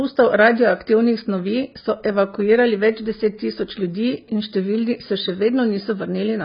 izpustov radioaktivnih snovi so evakuirali več deset tisoč ljudi in številni se še vedno niso vrnili